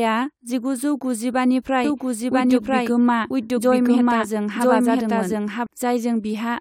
जिगुजौ गुजिबानिफ्राय उद्य'ग बिगोमा जय मेहताजों हाबा जादोंमोन, जायजों बिहा